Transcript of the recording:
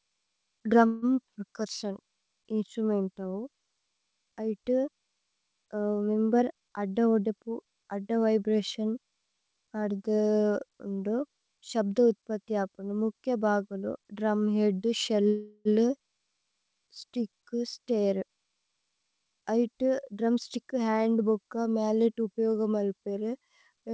Drum percussion ഇന്സ്ത്രുമേന്തവു ഐതു member അദ്ദ। ഓദ്ദേപു അദ്ദ വിബ്രതിഓന് പധു ഉന്ദു ശബ്ദ ഉത്പഥി। അപനു മുക്കേ ബാഗലു ദ്രുമ് ഹേഅദ്, ശേല്ല്, സ്തിച്ക്। സ്തൈര്, ഐതു ദ്രുമ് സ്തിച്ക്, ഹന്ദ്, ബോക്ക, മല്ലേത് ഉപയോഗമ്। അലുപേരു